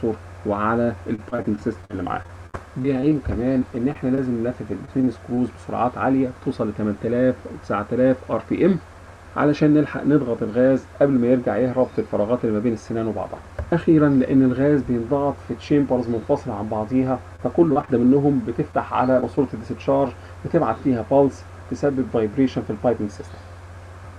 وعلى البايبنج سيستم اللي معاه بيعيبه كمان ان احنا لازم نلفف الاثنين سكروز بسرعات عالية توصل ل 8000 او 9000 ار بي ام علشان نلحق نضغط الغاز قبل ما يرجع يهرب في الفراغات اللي ما بين السنان وبعضها اخيرا لان الغاز بينضغط في تشيمبرز منفصله عن بعضيها فكل واحده منهم بتفتح على ماسوره الديسشارج بتبعت فيها بالس تسبب فايبريشن في البايبنج سيستم